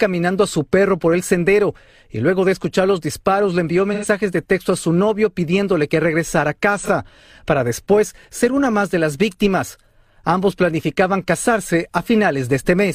caminando a su perro por el sendero y luego de escuchar los disparos le envió mensajes de texto a su novio pidiéndole que regresara a casa, para después ser una más de las víctimas. Ambos planificaban casarse a finales de este mes.